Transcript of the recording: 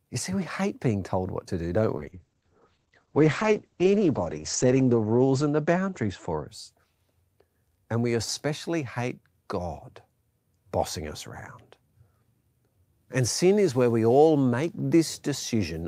You see, we hate being told what to do, don't we? We hate anybody setting the rules and the boundaries for us. And we especially hate God bossing us around. And sin is where we all make this decision